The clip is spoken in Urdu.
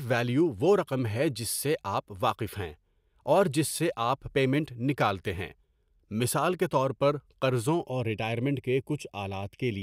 ویلیو وہ رقم جس سے آپ واقف ہیں اور جس سے آپ پیمینٹ نکالتے ہیں، مثال کے طور پر قرضوں اور ریٹائرمنٹ کے کچھ آلات کیلئے.